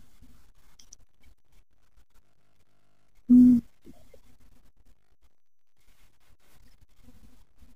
हुँ।